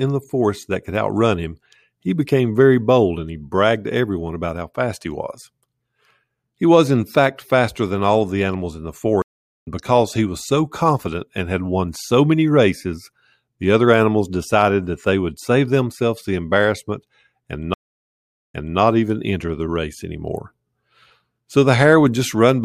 in the forest that could outrun him, he became very bold and he bragged to everyone about how fast he was. He was, in fact, faster than all of the animals in the forest, and because he was so confident and had won so many races, the other animals decided that they would save themselves the embarrassment and not even enter the race anymore. So the hare would just run